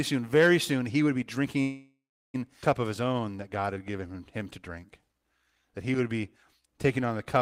soon, very soon, he would be drinking cup of his own that God had given him, him to drink that he would be taking on the cup